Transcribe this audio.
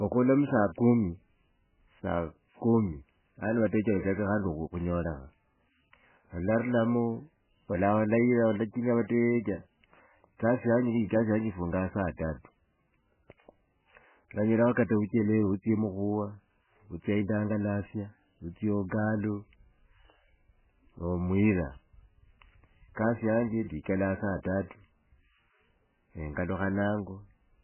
Okhula msakumi saa kumi lano vatecha vachaka khandi khunyolekha, olarulamo olayiii olachinga avatech ekasi yanje niliekasi yanje efungaa saa tatu. Olanyolakho kata uchelewe utsi emukhuwa utsya indangalasia, utsya okalu, nomuyila ekasi yange itikala saa tatu nengalukha nango,